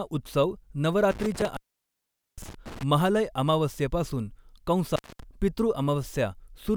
उत्सव नवरात्रीच्या महालय अमावस्येपासून कंसात पितृ अमावस्या सुरू